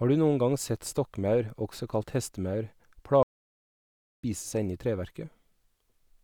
Har du noen gang sett stokkmaur, også kalt hestemaur, plageånden spise seg inn i treverket?